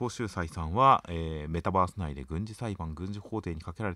東州斎さんは、えー、メタバース内で軍事裁判軍事法廷にかけられて